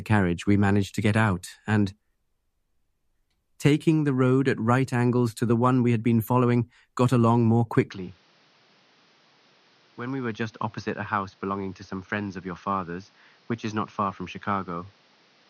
carriage, we managed to get out, and taking the road at right angles to the one we had been following, got along more quickly. When we were just opposite a house belonging to some friends of your father's, which is not far from Chicago,